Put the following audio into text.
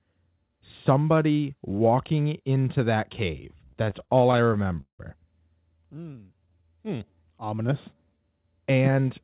somebody walking into that cave. That's all I remember. Mm. Hmm. Ominous. And